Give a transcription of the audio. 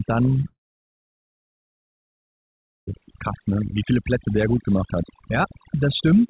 und dann Krass, ne? Wie viele Plätze der gut gemacht hat. Ja, das stimmt,